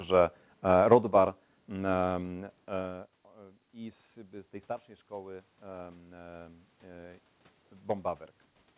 także e, Rodbar mm, i z tej starszej szkoły Bombawerk.